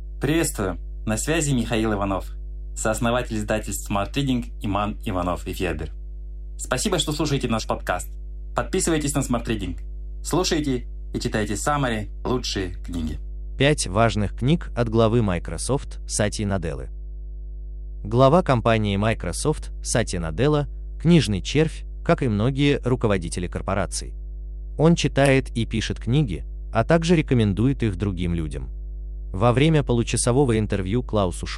Приветствую! На связи Михаил Иванов, сооснователь издательств Smart Reading Иман Иванов и Федер. Спасибо, что слушаете наш подкаст. Подписывайтесь на Smart Reading. Слушайте и читайте самые лучшие книги. Пять важных книг от главы Microsoft Сати Наделы. Глава компании Microsoft Сати Надела «Книжный червь», как и многие руководители корпораций. Он читает и пишет книги, а также рекомендует их другим людям. Во время получасового интервью Клаусу